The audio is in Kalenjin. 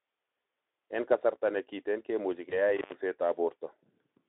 En kasarta ne kiten kimuche keyai yengsetap porto .